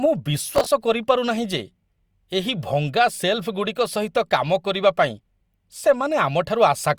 ମୁଁ ବିଶ୍ୱାସ କରିପାରୁନାହିଁ ଯେ ଏହି ଭଙ୍ଗା ସେଲଫ୍‌ଗୁଡ଼ିକ ସହିତ କାମ କରିବା ପାଇଁ ସେମାନେ ଆମଠାରୁ ଆଶା